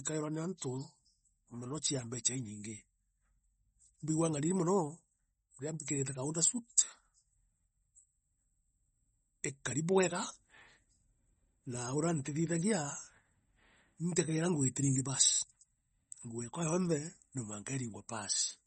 ciikairwa ni antu mono cia mbecha iinyingi. Imbigagua nganiri mono riria mbikirite kaunda suit ikari bwega, na uria ntithithagia, ni niikaira nguo itiringi basi. Nguo yaakwa yonthe, no mwanka iringwe pasi.